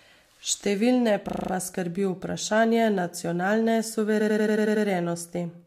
Številne pa skrbi vprašanje nacionalne suverenosti.